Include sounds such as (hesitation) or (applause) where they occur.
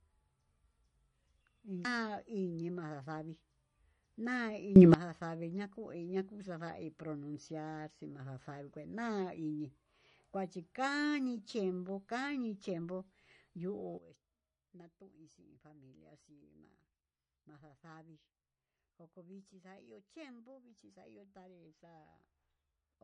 (hesitation) ñina'a inima xaxavi ma'a iniva xaxavii na'a kuu iñii nakuu xadaví pronunciar ximaxa xavíi iñi kuachi kanñii chenvo'o kañii chenbuu yuu natuin xii familia tima'a maxaxa vii oko vichí chiempo vichí xa'a ihó tavii xa'á